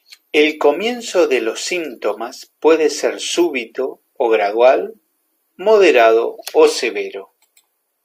El comienzo de los síntomas puede ser súbito o gradual; moderado o severo.